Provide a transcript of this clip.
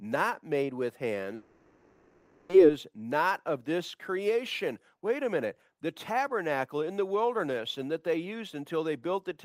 not made with hands, is not of this creation. Wait a minute. The tabernacle in the wilderness and that they used until they built the